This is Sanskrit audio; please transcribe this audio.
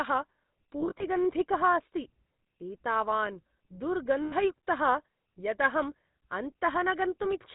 पूतिगन्धिकः अस्ति, एतावान् दुर्गन्धयुक्तः यत् अहम् अन्तः न गन्तुम्